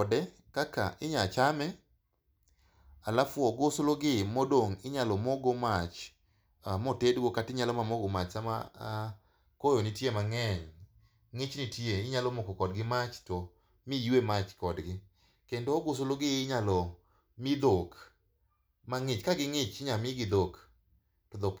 kode kaka inya chame, halafu oguslu gi modong inyalo mokgo mach motedgo kata inyalo moko go mach sam a koyo nitie mangeny, ngich nitie inyalo moko kodgi mach miywe mach kodgi. Kendo oguslu gi inyalo mii dhok mangich ka gingich inyalo mii gi dhok to dhok